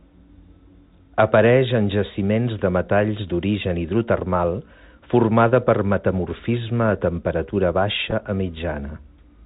Apareix en jaciments de metalls d'origen hidrotermal, formada per metamorfisme a temperatura baixa a mitjana.